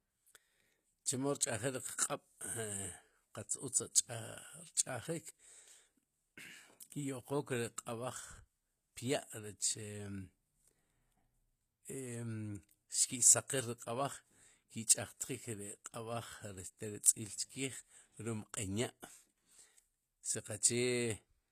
Chemo rch'ajik ri qq'b' e qatz utz rchá rch'ajik ki'yo'qook ri q'ab'aj pya'rech em em xki'saqiir ri q'aab'aj ki'ch'ajtjik ri q'ab'aj rech xtel ri tz'iil chkiij rum mq'en ya'si qache